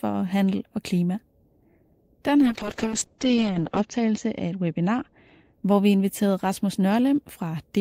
for handel og klima. Den her podcast det er en optagelse af et webinar, hvor vi inviterede Rasmus Nørlem fra